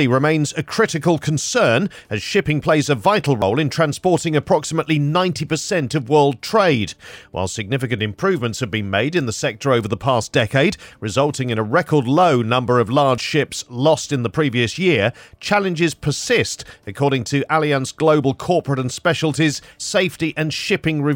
remains a critical concern as shipping plays a vital role in transporting approximately 90% of world trade. While significant improvements have been made in the sector over the past decade, resulting in a record low number of large ships lost in the previous year, challenges persist, according to Allianz Global Corporate and Specialty's Safety and Shipping